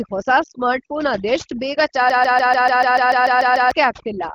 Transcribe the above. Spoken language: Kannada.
ಹೊಸ ಸ್ಮಾರ್ಟ್‌ಫೋನ್ ಅದೆಷ್ಟ್ ಬೇಗ ಚಾರ್ಜ್ ನಂಬಕ್ಕೇ ಆಗ್ತಿಲ್ಲ!